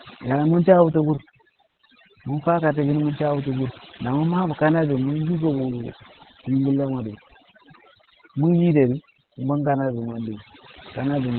yaa mu̱ sabbu̱ti̱ bu̱u̱r mu̱ faa kati̱ki̱n mu̱ sabbu̱ti̱ bu̱u̱r mu̱ maa bu̱ kanadi̱ mu̱ yu̱ko̱ bu̱ kung bu̱lle̱ mo̱ di̱ mu̱ yi de̱ di̱ bwang kanadi̱l mo̱ dii